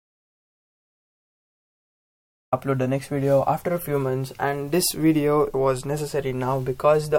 upload the next video after a few months, and this video was necessary now because the